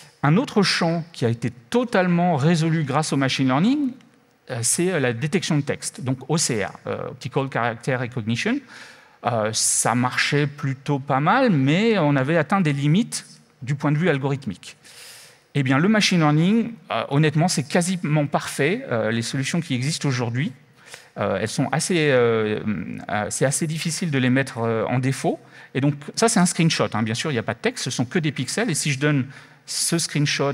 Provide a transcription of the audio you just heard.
Un autre champ qui a été totalement résolu grâce au machine learning, c'est la détection de texte, donc OCR, Optical Character Recognition. Euh, ça marchait plutôt pas mal, mais on avait atteint des limites du point de vue algorithmique. Eh bien, le machine learning, euh, honnêtement, c'est quasiment parfait. Euh, les solutions qui existent aujourd'hui, elles sont assez, c'est assez difficile de les mettre en défaut. Et donc, ça, c'est un screenshot. Hein. Bien sûr, il n'y a pas de texte, ce sont que des pixels. Et si je donne ce screenshot